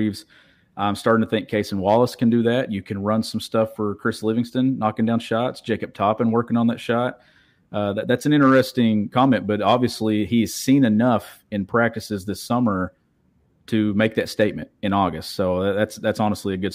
I'm starting to think Cason Wallace can do that. You can run some stuff for Chris Livingston, knocking down shots. Jacob Toppin working on that shot. Uh, that, that's an interesting comment, but obviously he's seen enough in practices this summer to make that statement in August. So that's that's honestly a good